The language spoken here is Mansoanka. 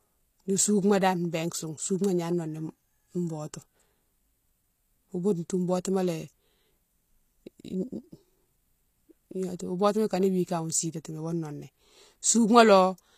Ni sougouma dane bé soune, sogouma gna noné botou wo bodone tou botouma lé botouma lé ikane wi ka wou sitatima iwa noné, sougouma lo